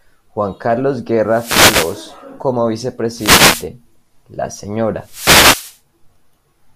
Juan Carlos Guerra Fiallos como Vicepresidente, la Sra.